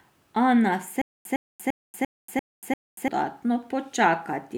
A na vse dodatno počakati.